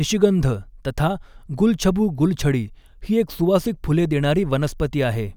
निशिगंध तथा गुलछबू गुलछडी ही एक सुवासिक फुले देणारी वनस्पती आहे.